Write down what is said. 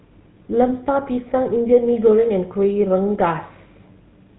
Lemper Pisang Indian Mee Goreng and Kueh Rengas